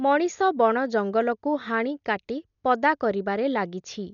ମଣିଷ ବଣଜଙ୍ଗଲକୁ ହାଣିକାଟି, ପଦା କରିବାରେ ଲାଗିଛି ।